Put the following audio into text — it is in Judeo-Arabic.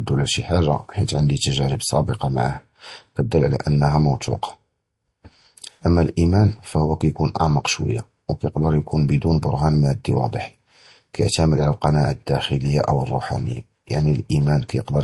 וְלָא בְּשִי חַאצּ' עַלַּאש עַנְדִי תַּגְּרִיבוֹת סַבְּקָה עִמּוּ, כִּתְדַל עַל אִנָּהּ מְמוּתוּקָּה, וְאִמָּא הָאִימָּאן כִּיּוּן אַעְמַק שְׁוַיָּה, וְכִיַּקְדַּר יִקוּן בְּלַא בֻּרְהָאן מֻדִיָּה וָדָח, כִּיַּעְתַמֵּד עַל הַקְּנַעַה הַפְנִימִיָּה וְאוֹ הַרוּחָנִיָּה, יַעְנִי הָאִימָּאן כִּיַּקְדַּר